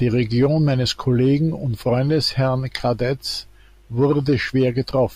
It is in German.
die Region meines Kollegen und Freundes, Herrn Cadec, wurde schwer getroffen.